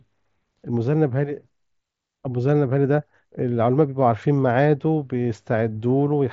المذنب هالي المذنب هالي ده العلماء بيبقوا عارفين ميعاده بيستعدوا له